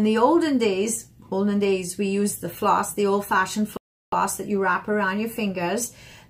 the olden days, olden days, we used the floss, the old fashioned floss that you wrap around your fingers.